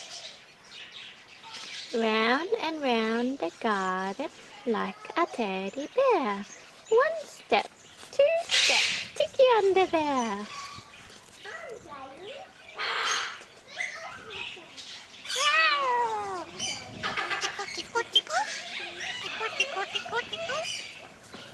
garden like a teddy bear. One step, two step, ticky under there. Hello.